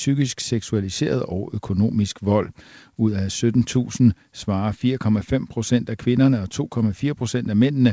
psykisk, seksualiseret og økonomisk vold. Ud af 17.000 svarer 4,5 procent af kvinderne og 2,4 procent af mændene,